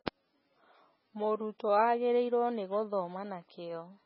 Mũrutwo agĩrĩirwo nĩ gũthoma na kĩyo